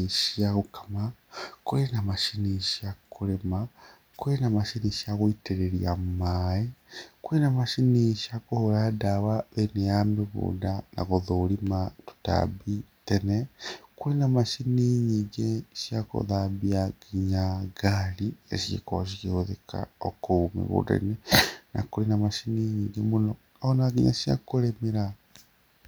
cia gũkama, kwĩna macini cia kũrĩma, kwĩna macini cia gũitĩrĩria maĩ, kwĩna macini cia kũhũra ndawa ĩrĩa ya mĩgũnda na gũthũũrima tũtambi tene, kwĩna macini nyingĩ cia gũthambia nginya ngari iria cikoragwo cikĩhũthĩka o kũu mũgũnda-inĩ na kwĩna macini nyingĩ mũno ona nginya cia kũrĩmĩra.